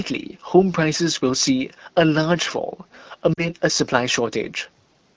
unlikely home prices will see a large fall amid a supply shortage